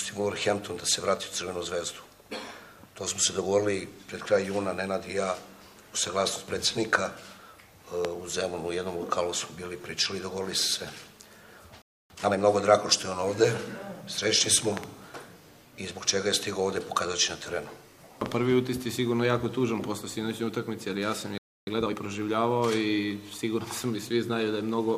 Wolverhampton da se vrati u Crvenu zvezdu. To smo se dogovorili pred kraj juna, Nenad i ja, u saglasnost predsednika eh, u Zemunu, u jednom lokalu smo bili pričali i dogovorili se sve. Nama je mnogo drago što je on ovde, srećni smo i zbog čega je stigao ovde pokazaći na terenu. Pa prvi utisti je sigurno jako tužan posle sinoćne utakmice, jer ja sam je gledao i proživljavao i sigurno sam i svi znaju da je mnogo